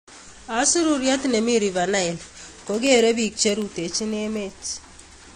Osurururwet nemii River Nile kogueere biik cheruutechin emet